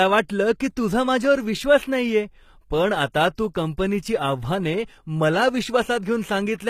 वाटलं की तुझा माझ्यावर विश्वास नाहीये, पण आता तू कंपनीची आव्हाने मला विश्वासात घेऊन सांगितल्याने